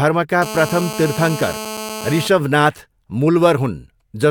धर्मका प्रथम तीर्थङ्कर, ऋषभनाथ, मूलवर हुन्